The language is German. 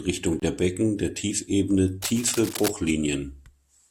Richtung der Becken der Tiefebene tiefe Bruchlinien.